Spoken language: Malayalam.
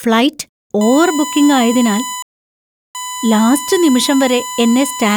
ഫ്ലൈറ്റ് ഓവർ ബുക്കിംഗ് ആയതിനാൽ ലാസ്റ്റ് നിമിഷം വരെ എന്നെ സ്റ്റാൻഡ് ബൈയിൽ ആക്കി.